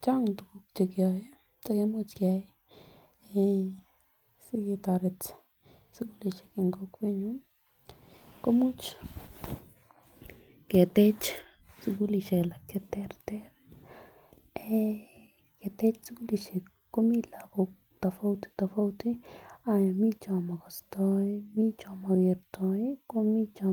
Chang tukuk chekeyoe cheimuch keyai eeh siketoret sukulishek en kokwenyuny komuch ketech sukulishek alak cheterter eeh ketech sukulishek komii lokok tafouti tofauti anan mii chon makostoi, mii chon mokertoi, komii chon